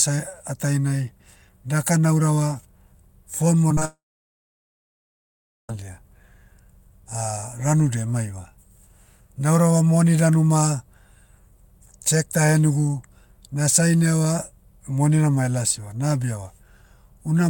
ah- atainai, daka naurava, phone mo na aniandia, ranudia emaiva. Naurava moni danu ma, cheque ta ehenigu, na sign'iava, monina ma elasiva na'abiava. Una